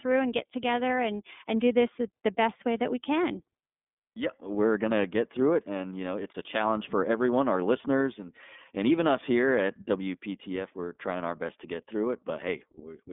through and get together and and do this the best way that we can. Yep, we're gonna get through it, and you know it's a challenge for everyone, our listeners, and and even us here at WPTF. We're trying our best to get through it, but hey, we,